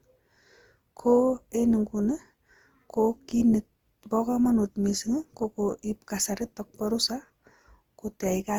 ko en inguni ko kiit nebo kamanut mising ii, ko koib kasarit ak kwo rusa kotech